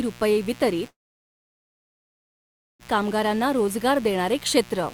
रुपए वितरीत, कामगारांना रोजगार देणारे क्षेत्र